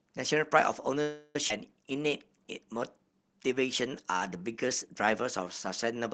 national pride of ownership and innate it motivation are the biggest drivers of sustainable